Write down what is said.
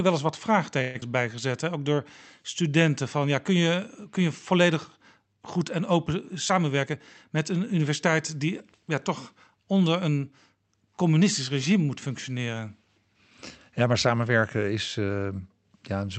wel eens wat vraagtekens bij gezet, hè? ook door studenten. Van, ja, kun, je, kun je volledig goed en open samenwerken met een universiteit die ja, toch onder een communistisch regime moet functioneren? Ja, maar samenwerken is. Eh, ja,